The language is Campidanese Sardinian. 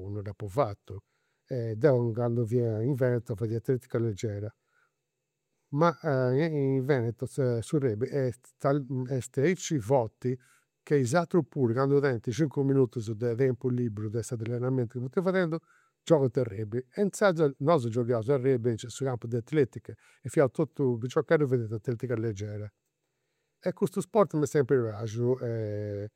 non dd'apu fatu. E deu candu fia in Veneto fadia atletica leggera. Ma in Veneto sa su rugby est aici forti che is aturus puru candu tenint cincu minutus de tempus liberu de s'allenamentu chi funt fadendu, giogant a rugby e inzaras nosu gioghiaus a rugby aici a su campu de s'atletica e fiaus totus piciocheddus chi fadiant atletica leggera. E custu sport m'est sempri praxiu e